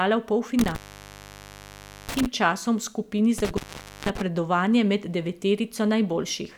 v polfinalu časom v skupini napredovanje med deveterico najboljših.